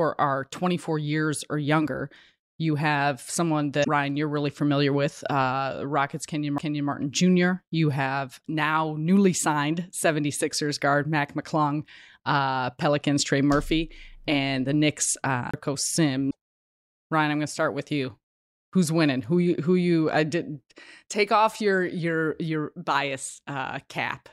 are 24 years or younger you have someone that ryan you're really familiar with uh, rockets kenyon martin jr you have now newly signed 76ers guard mac mcclung uh, pelicans trey murphy and the knicks uh, jericho sims ryan i'm going to start with you who's winning who you who you uh, did take off your your your bias uh, cap